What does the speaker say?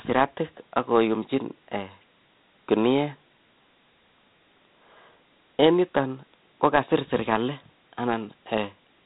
siratik ak koyumchi kiniyeet, en niton ko kasiir sirkali anan